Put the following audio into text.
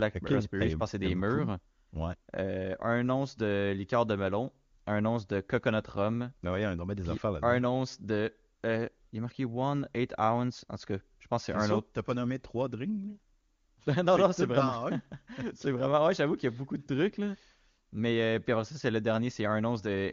Black Raspberry, je pense c'est des mûres. Ouais. Euh, un once de liqueur de melon, un once de coconut rum. Mais ben on ils ont des affaires là-dedans. Un once de. Euh, il est marqué 1, 8 ounce. En tout cas, je pense que c'est un autre. T'as pas nommé trois drinks Non, non, c'est vraiment. c'est vraiment. Ouais, j'avoue qu'il y a beaucoup de trucs, là. Mais euh, puis après ça, c'est le dernier, c'est un once de